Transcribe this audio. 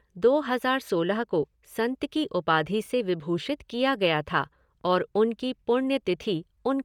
दो हज़ार सोलह को संत की उपाधि से विभूषित किया गया था और उनकी पुण्यतिथि